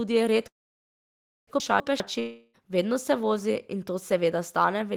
tudi redko pešači, vedno se vozi, in to seveda stane